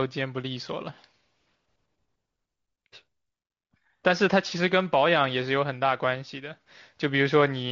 煎不利索了。但是它其实跟保养也是有很大关系的，就比如说你，